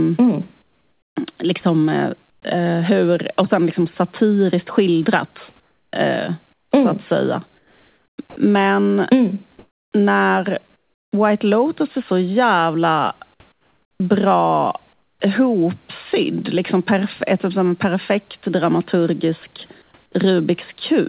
mm. liksom eh, hur, och sen liksom satiriskt skildrat, eh, mm. så att säga. Men mm. när White Lotus är så jävla bra hopsydd, liksom perf ett, typ en perfekt dramaturgisk Rubiks kub,